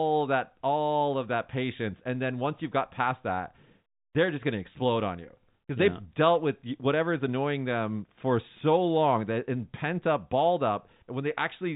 all that all of that patience and then once you've got past that they're just going to explode on you because they've dealt with whatever is annoying them for so long that in pent up balled up and when they actually